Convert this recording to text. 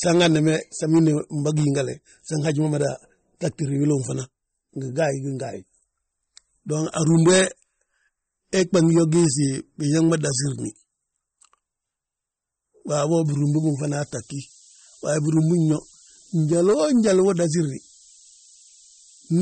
san handembe samindi wi mbagi yingale, san haji ma mada ŧagtiri wili unfana, ngi gaayi ngi gaayi; Dong arúbi he, hegba gi yo giisi, biñaŋ ma dasirini, waabo birúbi binfana taa ggí. Waaye birúbin yo, njaloo njal wo dasirini ndi